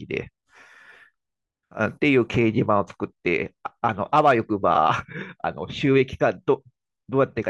で、あっていう掲示板を作って、ああの、あわよくば、あの、収益化ど、どうやってか